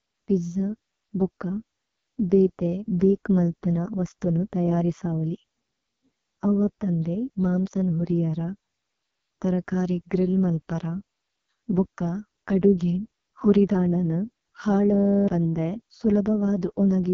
Pizza, ബുക്ക, ബേതേ, ബിക് മല്ഥന വസ്തുനു തയരി സൌലി। ഓവതന്ദേ മമ്സന് ഹുരിയര, തരകരി ഗ്രില്ല് മല്ഥര, ബുക്ക അദുഗേ, ഹുരിദനന, ഹല മല്പന്ദേ, സുലഭവദ ഉനഗി